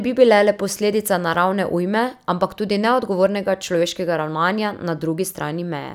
bi bile le posledica naravne ujme, ampak tudi neodgovornega človeškega ravnanja na drugi strani meje.